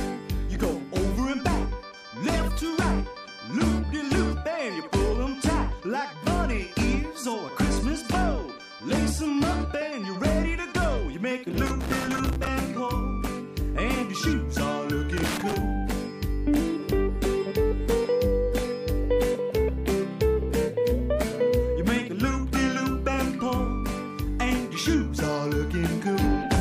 You go over and back, left to right. Loop de loop and you pull them tight like bunny ears or a Christmas bow. Lace them up and you're ready you make a loop de loop and pull, and your shoes are looking cool. You make a loop de loop and pull, and your shoes are looking cool.